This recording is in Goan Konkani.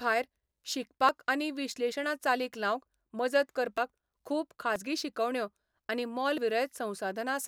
तेभायर, शिकपाक आनी विश्लेशणां चालीक लावंक मजत करपाक खूब खाजगी शिकवण्यो आनी मोलविरयत संसाधनां आसात